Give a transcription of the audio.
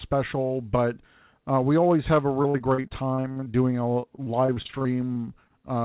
special, but uh, we always have a really great time doing a live stream uh,